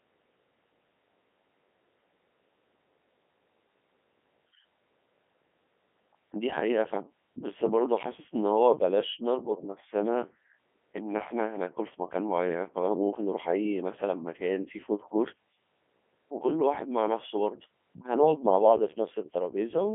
دي حقيقه فاهم بس برضه حاسس ان هو بلاش نربط نفسنا ان احنا هناكل في مكان معين يعني احنا ممكن نروح اي مثلا مكان فيه فود كورت وكل واحد مع نفسه برضه هنقعد مع بعض في نفس الترابيزه